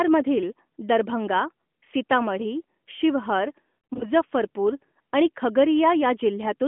बिहारमधील दरभंगा, सीतामढी, शिवहर, मुझफ्फरपूर आणि खगरिया या जिल्ह्यातून